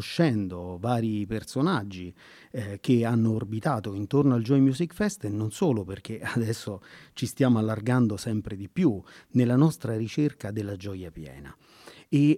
conoscendo vari personaggi eh, che hanno orbitato intorno al Joy Music Fest e non solo perché adesso ci stiamo allargando sempre di più nella nostra ricerca della gioia piena. E